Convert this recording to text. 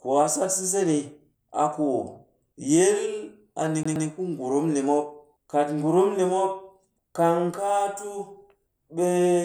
Ku a sat sise ni, a ku yil a ni ku ngurum ni mop. Kat ngurum ni mop kang kaa tu, ɓe